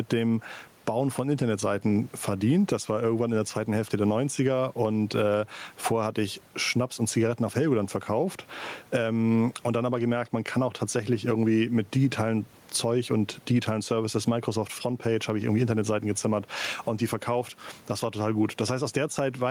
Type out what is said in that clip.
dem Bauen von Internetseiten verdient. Das war irgendwann in der zweiten Hälfte der 90er und äh, vorher hatte ich Schnaps und Zigaretten auf Helgoland verkauft ähm, und dann aber gemerkt, man kann auch tatsächlich irgendwie mit digitalen Zeug und digitalen Services, Microsoft Frontpage, habe ich irgendwie Internetseiten gezimmert und die verkauft. Das war total gut. Das heißt, aus der Zeit